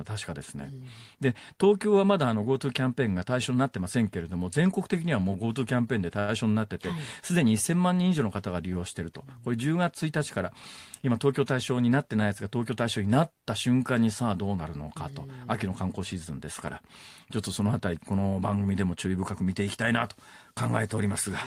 は確かですね。で東京はまだ GoTo キャンペーンが対象になってませんけれども全国的にはもう GoTo キャンペーンで対象になっててすでに1000万人以上の方が利用しているとこれ10月1日から今東京対象になってないやつが東京対象になった瞬間にさあどうなるのかと秋の観光シーズンですからちょっとその辺りこの番組でも注意深く見ていきたいなと考えておりますが。は